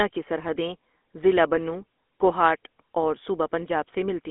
کی سرحدیں ضلع بنوں، کوہاٹ اور صوبہ پنجاب سے ملتی